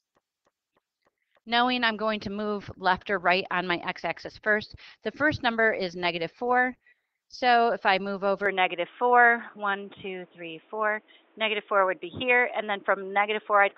Knowing I'm going to move left or right on my x-axis first, the first number is negative 4, so if I move over negative 4, 1, 2, 3, 4, negative 4 would be here. And then from negative 4, I'd